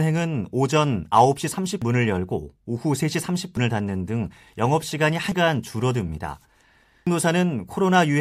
은행은 오전 9시 문을 열고 오후 3시 30분에 문을 닫는 등 영업시간이 1시간 줄어듭니다. 금융노사는 코로나